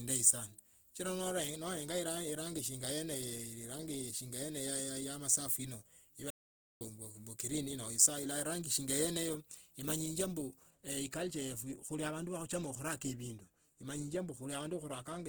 endayi sana sichila noenga erangi shina eno eyo erangi shinga a masafu ino mbu kirini ino esaula rangi singa yereyo imanyinga mbu culture yefwe khulibandu bakhuchama khuraka bindu manyianga mbu khuli bandu khurakanga